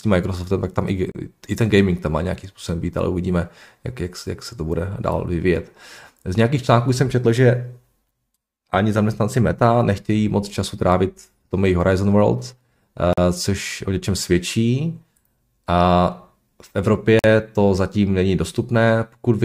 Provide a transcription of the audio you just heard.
tím Microsoftem, tak tam i, i ten gaming tam má nějaký způsobem být, ale uvidíme, jak, jak, jak se to bude dál vyvíjet. Uh, z nějakých článků jsem četl, že ani zaměstnanci Meta nechtějí moc času trávit v tom jejich Horizon World, eh, což o něčem svědčí. A v Evropě to zatím není dostupné, pokud